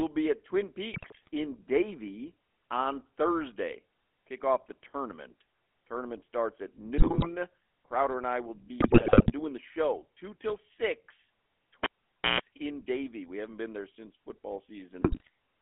be at Twin Peaks in Davie on Thursday. Kick off the tournament. Tournament starts at noon. Crowder and I will be uh, doing the show two till six. Twin in Davie. We haven't been there since football season